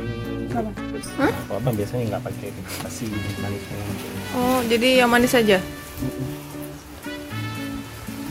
apa? Hmm? apa biasanya nggak pakai nasi manis oh jadi yang manis saja